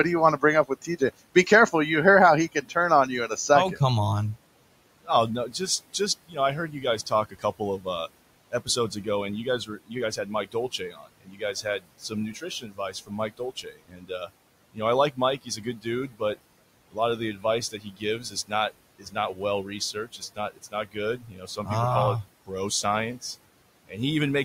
do you want to bring up with TJ? Be careful, you hear how he can turn on you in a oh, second. Oh come on. Oh no, just just you know, I heard you guys talk a couple of uh episodes ago, and you guys were you guys had Mike Dolce on, and you guys had some nutrition advice from Mike Dolce. And uh, you know, I like Mike; he's a good dude, but a lot of the advice that he gives is not is not well researched. It's not it's not good. You know, some people ah. call it ah. bro science, and he even makes